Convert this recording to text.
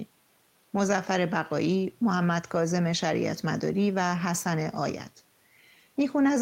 مزفر بقایی، محمد کازم شریعت مداری و حسن آیت. نیکو نظر